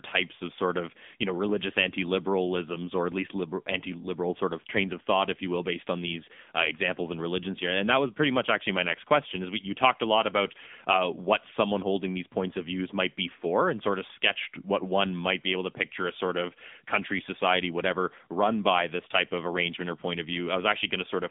types of sort of you know religious anti-liberalisms or at least liber- anti-liberal sort of trains of thought, if you will, based on these uh, examples and religions here. And that was pretty much actually my next question. Is we, you talked a lot about uh, what someone holding these points of views might be for, and sort of sketched what one might be able to picture a sort of country, society, whatever, run by this type of arrangement or point of view. I was actually going to sort of